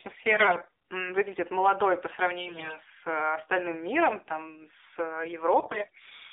сфера выглядит молодой по сравнению с э, остальным миром, там, с э, Европой.